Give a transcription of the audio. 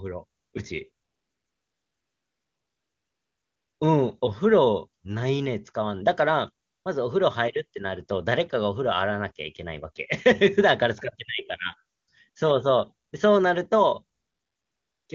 風呂。うち。うん、お風呂ないね、使わん。だから、まずお風呂入るってなると、誰かがお風呂洗わなきゃいけないわけ。普段から使ってないから。そうそう。そうなると、